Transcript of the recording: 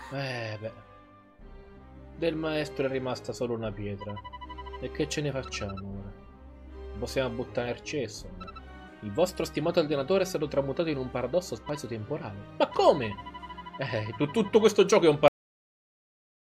Eh beh. Del maestro è rimasta solo una pietra. E che ce ne facciamo ora? Possiamo buttarci esso. Il vostro stimato allenatore è stato tramutato in un paradosso spazio-temporale. Ma come? Eh, tutto questo gioco è un comunque.